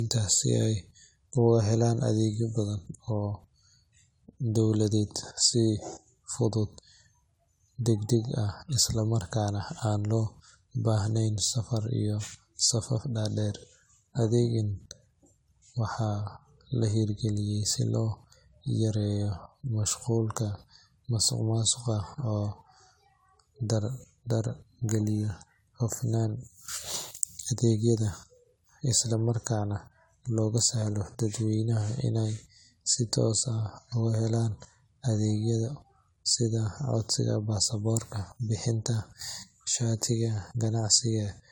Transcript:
si ay uga helaan adeegyo badan oo dowladeed si fudud, degdeg ah, isla markaana aan loo baahnayn safar iyo safaf dhaadheer. Adeeggan waxaa la hirgeliyay si loo yareeyo musuqmaasuqa, loo dardar geliyo hufnaanta adeegyada, isla markaana loogu sahlo dadweynaha inay si toos ah uga helaan adeegyo sida codsiga baasaboorka, bixinta shatiga ganacsiga,